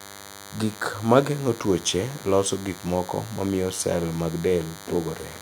Gik ma geng�o tuoche loso gik moko mamiyo sel mag del pogore.